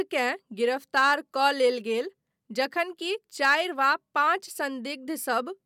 गिरफ्तार कऽ लेल गेल, जखन कि चारि वा पाँच संदिग्ध सभ